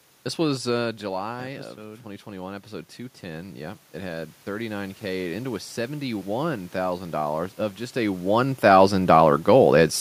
This was uh, July episode. of 2021, episode 210. Yeah, it had 39k into a $71,000 of just a $1,000 goal. They had